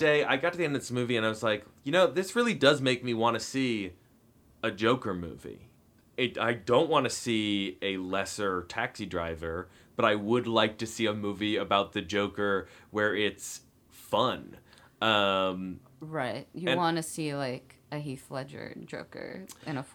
day, I got to the end of this movie and I was like, you know, this really does make me want to see a Joker movie. It, I don't want to see a lesser taxi driver, but I would like to see a movie about the Joker where it's fun. Um, right. You want to see like a Heath Ledger Joker in a full